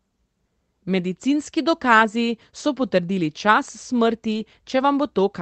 Medicinski dokazi so potrdili čas smrti, če vam bo to